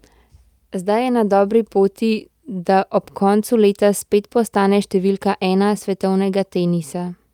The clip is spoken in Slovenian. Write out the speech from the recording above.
Zdaj je na dobri poti, da ob koncu leta spet postane številka ena svetovnega tenisa.